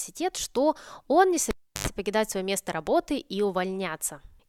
университет, что он не собирается покидать свое место работы и увольняться.